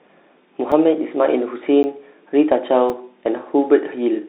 Mohamed Ismail Hussain Rita Chao and Hubert Hill